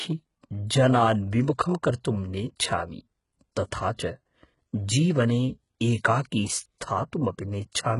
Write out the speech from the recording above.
जनान् विमुखं कर्तुं नेच्छामि तथा च जीवने एकाकी स्थातुमपि नेच्छामि।